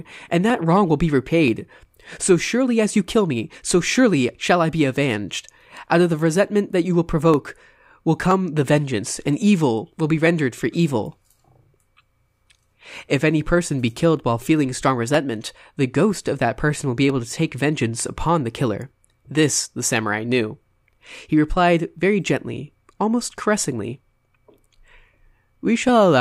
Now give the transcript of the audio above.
and that wrong will be repaid. So surely as you kill me, so surely shall I be avenged. Out of the resentment that you will provoke will come the vengeance, and evil will be rendered for evil. If any person be killed while feeling strong resentment, the ghost of that person will be able to take vengeance upon the killer. This the samurai knew. He replied very gently, almost caressingly, We shall allow